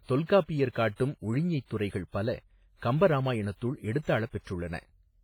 தொல்காப்பியர் காட்டும் உழிஞைத் துறைகள் பல கம்பராமாயணத்துள் எடுத்தாளப்பெற்றுள்ளன.